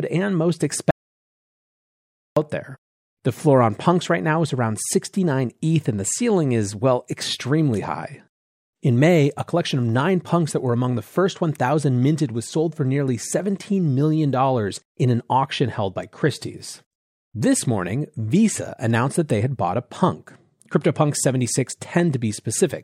and most expensive out there. The floor on Punks right now is around 69 ETH, and the ceiling is, well, extremely high. In May, a collection of nine punks that were among the first 1,000 minted was sold for nearly $17 million in an auction held by Christie's. This morning, Visa announced that they had bought a punk, CryptoPunk 7610 to be specific,